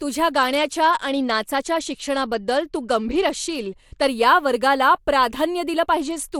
तुझ्या गाण्याच्या आणि नाचाच्या शिक्षणाबद्दल तू गंभीर असशील तर या वर्गाला प्राधान्य दिलं पाहिजेस